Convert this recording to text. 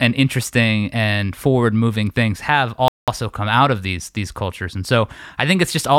and interesting and forward moving things have also come out of these these cultures. And so I think it's just all